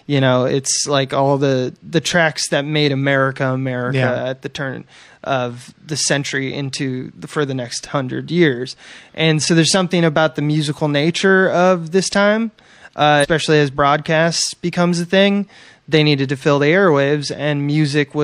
You know, it's like all the the tracks that made America America yeah. at the turn of the century into the, for the next hundred years. And so there's something about the musical nature of this time, uh, especially as broadcasts becomes a thing. They needed to fill the airwaves, and music